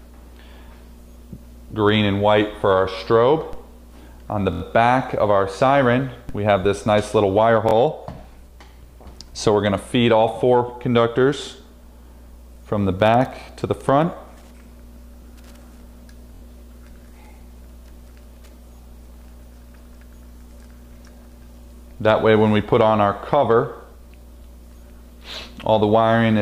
green and white for our strobe, on the back of our siren, we have this nice little wire hole. So we're gonna feed all four conductors from the back to the front. That way when we put on our cover, all the wiring